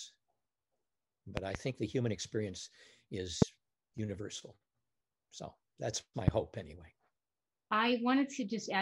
But I think the human experience is universal. So that's my hope anyway. I wanted to just add